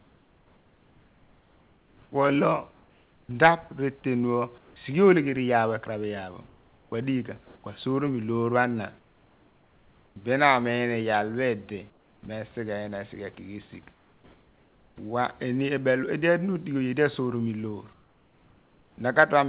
ku olo ilaph awestion pho sighe orlegheri yaar ekraphi yaar pho ekraphi iyaar mo namiin eyal phide me seghe yina ekimo risigh edighi iyaar na udi. oye aasuror loor naka tue